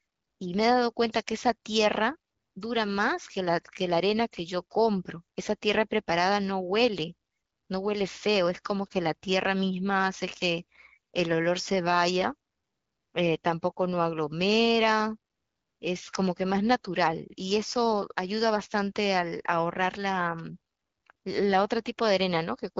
Y me he dado cuenta que esa tierra dura más que la, que la arena que yo compro, esa tierra preparada no huele no huele feo, es como que la tierra misma hace que el olor se vaya, eh, tampoco no aglomera, es como que más natural y eso ayuda bastante al a ahorrar la, mm, la otra tipo de arena, ¿no? Que